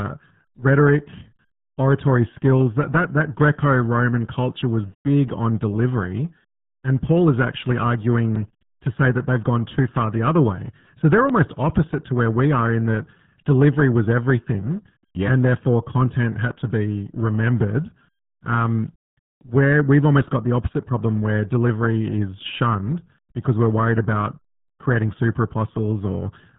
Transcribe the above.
rhetoric, oratory skills. That that that Greco-Roman culture was big on delivery and Paul is actually arguing to say that they've gone too far the other way. So they're almost opposite to where we are in that delivery was everything. Yes. And therefore, content had to be remembered. Um, where we've almost got the opposite problem where delivery is shunned because we're worried about creating super apostles or